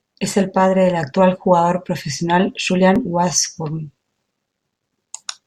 Es el padre del actual jugador profesional Julian Washburn.